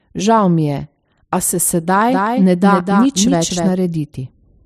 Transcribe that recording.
Žal mi je, a se sedaj ne da nič več narediti.